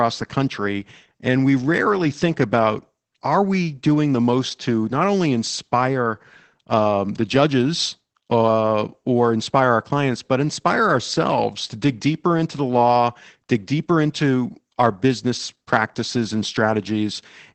the country and we rarely think about are we doing the most to not only inspire um, the judges uh, or inspire our clients but inspire ourselves to dig deeper into the law dig deeper into our business practices and strategies.